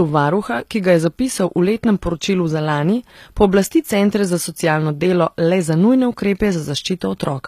varuha, ki ga je zapisal v letnem poročilu za lani, pooblasti centre za socialno delo le za nujne ukrepe za zaščito otroka.